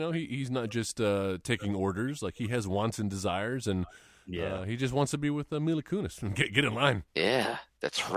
know, he, he's not just uh, taking orders. Like he has wants and desires, and uh, yeah, he just wants to be with uh, Mila Kunis and get get in line. Yeah, that's